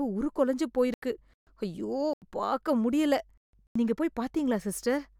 உருக்குலைஞ்சு போயிருக்கு... அய்யோ... பாக்க முடியல. நீங்க போய் பாத்தீங்களா சிஸ்டர்?